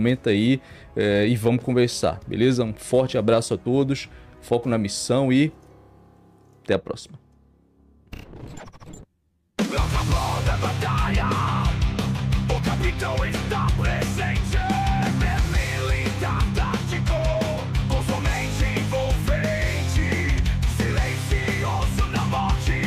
Comenta aí é, e vamos conversar, beleza? Um forte abraço a todos foco na missão e até a próxima. O capitão está